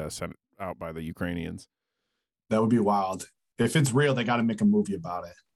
sent out by the Ukrainians. That would be wild. If it's real, they got to make a movie about it.